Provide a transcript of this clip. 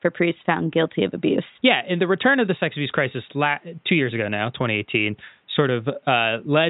for priests found guilty of abuse. Yeah, in the return of the sex abuse crisis la- two years ago now, 2018, sort of uh, led